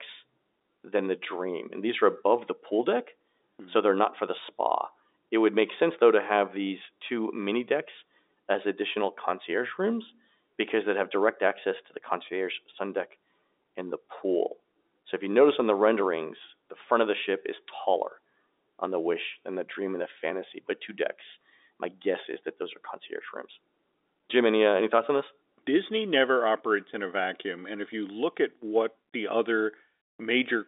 than the Dream, and these are above the pool deck, mm-hmm. so they're not for the spa. It would make sense though to have these two mini decks as additional concierge rooms because they'd have direct access to the concierge sun deck and the pool. So if you notice on the renderings, the front of the ship is taller on the wish and the dream and the fantasy, but two decks. My guess is that those are concierge rooms. Jim, any uh, any thoughts on this? Disney never operates in a vacuum, and if you look at what the other major